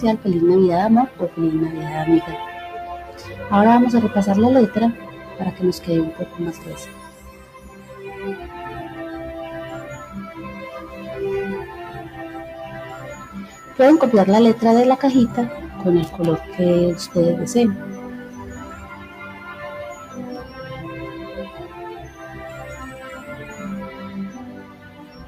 Feliz Navidad Amor o Feliz Navidad Amiga. Ahora vamos a repasar la letra para que nos quede un poco más gruesa. Pueden copiar la letra de la cajita con el color que ustedes deseen.